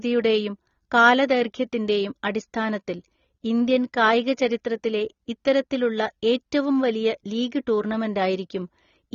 കാലദൈർഘ്യത്തിന്റെയും അടിസ്ഥാനത്തിൽ ഇന്ത്യൻ കായിക ചരിത്രത്തിലെ ഇത്തരത്തിലുള്ള ഏറ്റവും വലിയ ലീഗ് ടൂർണമെന്റായിരിക്കും